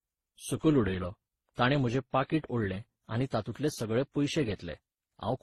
सकल उडयलो, ताणें म्हजें पाकीट ओडलें आनी तातूंतले सगळे पयशे घेतले, हाव